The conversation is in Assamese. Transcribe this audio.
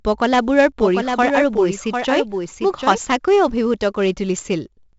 শিল্পকলাবোৰৰ পৰিসৰ আৰু বৈচিত্ৰ্যই মোক সঁচাকৈয়ে অভিভূত কৰি তুলিছিল।